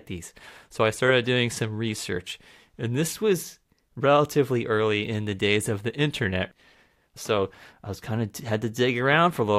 these. So I started doing some research, and this was relatively early in the days of the internet. So I was kind of had to dig around for a little